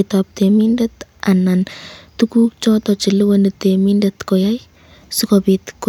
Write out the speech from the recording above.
temindet anan tukuk choton cheliboni temindet ko yaii sikobit